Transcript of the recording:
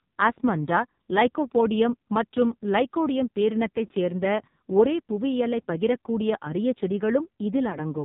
Osmunda, Lycopodium மற்றும் Lygodium பேரினத்தைச் சேர்ந்த ஒரே புவியியலைப் பகிரக்கூடிய அரிய செடிகளும் இதில் அடங்கும்.